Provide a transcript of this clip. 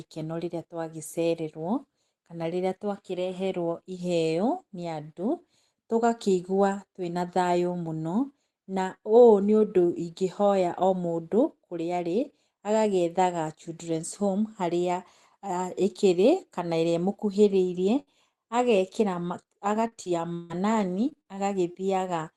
gĩkeno rĩrĩa twagĩcererwo kana rĩrĩa twakĩreherwo iheo nĩ andũ. Tũgakĩigua twĩna thayũ mũno na ũũ nĩ ũndũ ingĩhoya o mũndũ kũrĩa arĩ agagĩetha children's home harĩa ĩkĩrĩ kana ĩrĩa ĩmũkuhĩrĩiriĩ agakĩra, aga ]cs] tia maanani agagĩthiaga